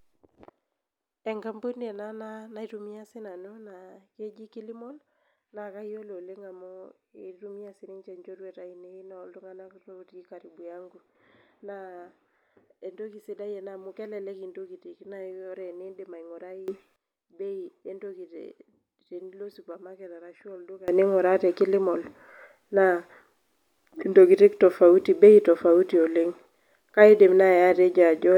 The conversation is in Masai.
Enkampuni ena naitumia siananu nakeji kilimal na kayiolo oleng amu itumia nchorueta ainei enaa ltunganak otii naa entoki sidai ena amu kelelek ntokitin indim aingirai bei entoki eniko supamaket ninguraa tekilimal naa ntokitin tofauti oleng kaidim nai atejo